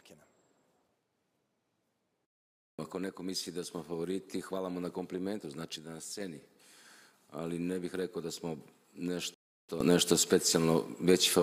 Ako neko misli da smo favoriti, hvala mu na komplimentu, znači da nas ceni ali ne bih rekao da smo nešto, nešto specijalno veći favoriti